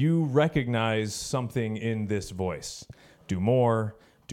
you recognize something in this voice do more, do